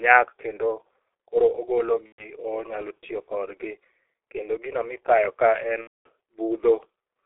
nyak kendo koro ogologi kendo koro onyalo tiyo kodgi kendo gino mikayo ka en budho